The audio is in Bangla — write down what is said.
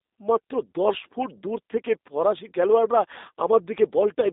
মাত্র দশ ফুট দূর থেকে ফরাসি খেলোয়াড়রা আমার দিকে বলটায়